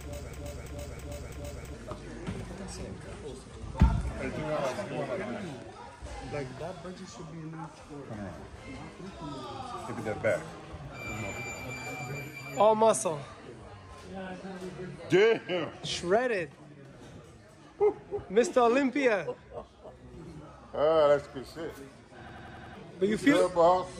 I do want like that. Like that budget should be enough for. Come on. Look at that back. All muscle. Damn. Shredded. Mr. Olympia. Ah, that's good shit. But you feel